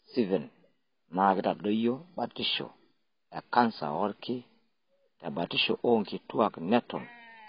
naa keitadoyio batisho e kansa oolki tebatisho oonkituak neton